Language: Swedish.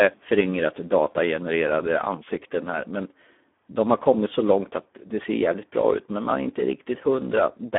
är föryngrat datagenererade ansikten här, men de har kommit så långt att det ser jävligt bra ut, men man är inte riktigt hundra